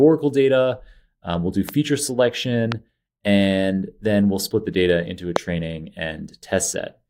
data. Um, we'll do feature selection, and then we'll split the data into a training and test set.